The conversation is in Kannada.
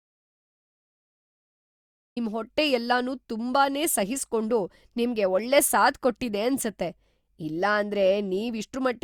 ನಿಮ್‌ ಹೊಟ್ಟೆ ಎಲ್ಲನೂ ತುಂಬಾನೇ ಸಹಿಸ್ಕೊಂಡು ನಿಮ್ಗೆ ಒಳ್ಳೆ ಸಾಥ್‌ ಕೊಟ್ಟಿದೆ ಅನ್ಸತ್ತೆ, ಇಲ್ಲಾಂದ್ರೆ ನೀವ್‌ ಇಷ್ಟ್ರಮಟ್ಟಿಗಾದ್ರೂ